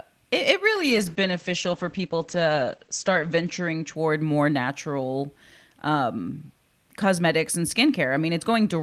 it, it really is beneficial for people to start venturing toward more natural um cosmetics and skincare. I mean, it's going